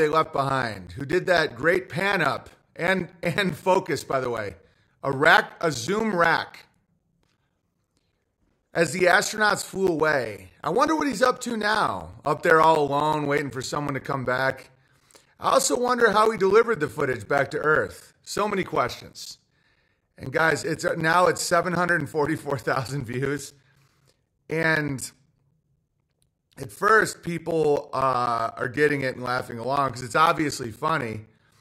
they left behind who did that great pan up and and focus, by the way. A rack, a zoom rack. As the astronauts flew away, I wonder what he's up to now, up there all alone, waiting for someone to come back. I also wonder how he delivered the footage back to Earth. So many questions. And guys, it's now it's 744,000 views. And at first people uh, are getting it and laughing along because it's obviously funny.